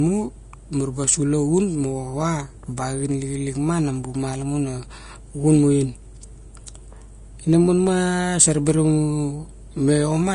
mur gasulavun moava bai ivabagainlikilik ma na bun malavun ma xun win ine mun ma saribe me io ma